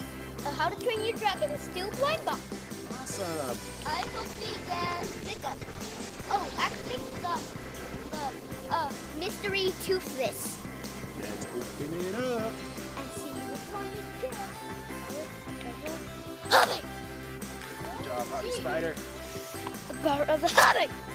a How to Train Your Dragon Steel Blind Box. Awesome. I hope we get Hiccup. Oh, actually, the, the uh, Mystery Toothless it up. And see we Hobbit! Good job, Hobby Spider. The power of the Hobby!